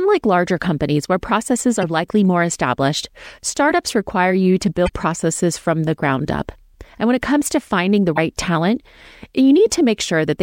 Unlike larger companies where processes are likely more established, startups require you to build processes from the ground up. And when it comes to finding the right talent, you need to make sure that they